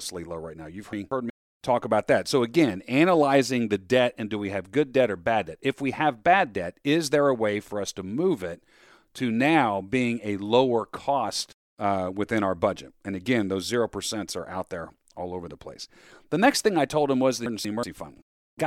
low right now. You've heard me talk about that. So again, analyzing the debt and do we have good debt or bad debt? If we have bad debt, is there a way for us to move it to now being a lower cost uh, within our budget. And again, those 0% are out there all over the place. The next thing I told him was the emergency fund. Got